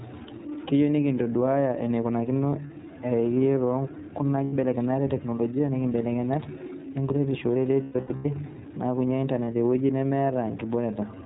Keyieu nekintoduaaya eneikunakino irekiyie tookuna kibelekenyat e teknoloji, nkibelekenyat enkuretisho, oreteni o dede naakunyia intanet eweji nemeeta nkibooreta."